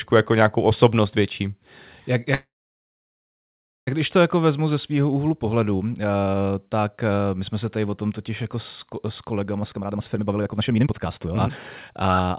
jako nějakou osobnost větší. Jak, jak když to jako vezmu ze svého úhlu pohledu, uh, tak uh, my jsme se tady o tom totiž jako s, s kolegama, s kamarádama z firmy bavili jako v našem jiném podcastu. Jo? Mm-hmm. A, mhm. a, a